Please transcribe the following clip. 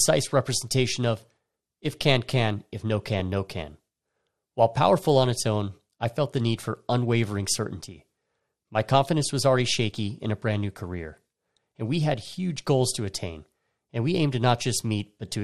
concise representation of if can, can, if no can, no can. While powerful on its own, I felt the need for unwavering certainty my confidence was already shaky in a brand new career, and we had huge goals to attain, and we aimed to not just meet, but to